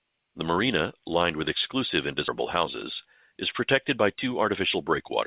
The marina, lined with exclusive and desirable houses, is protected by two artificial breakwaters.